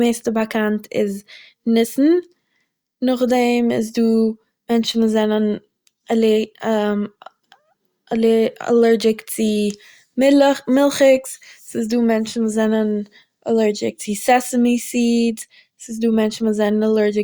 מערסטע באקאנט איז ניס'ן נאכדעם איז דא מענטשען וואס זענען אלערג אלער- אלערגיק צו מילך מילכיגס, ס'איז דא מענטשען וואס אלערגיק צו סעסעימי סיד'ס, ס'איז דא מענטשען וואס זענען אלערגיק